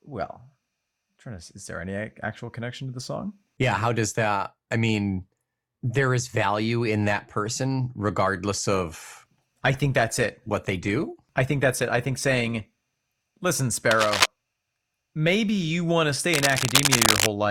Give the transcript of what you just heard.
well, is there any actual connection to the song? Yeah. How does that? I mean, there is value in that person, regardless of. I think that's it. What they do. I think that's it. I think saying, "Listen, Sparrow." Maybe you want to stay in academia your whole life.